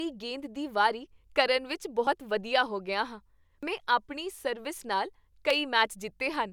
ਗੇਂਦ ਦੀ ਵਾਰੀ ਕਰਨ ਵਿੱਚ ਬਹੁਤ ਵਧੀਆ ਹੋ ਗਿਆ ਹਾਂ। ਮੈਂ ਆਪਣੀ ਸਰਵਿਸ ਨਾਲ ਕਈ ਮੈਚ ਜਿੱਤੇ ਹਨ।